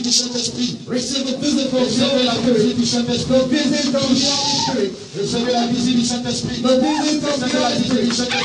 du Saint-Esprit. Receive the visit from la visite du Saint-Esprit. The visit of the Holy Spirit. Recevez la visite du Saint-Esprit. The visit of the Holy